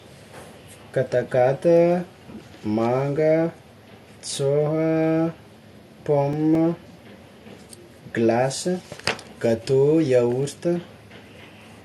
katakata, manga, tsôha, pomme, glace, gatô, yaorta,